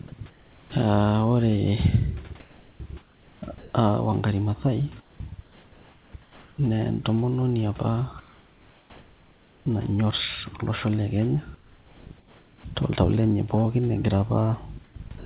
Ore aa Wangari Mathaai naa entomononi apa olosho le Kenya toltau lenye pookin, kegira apa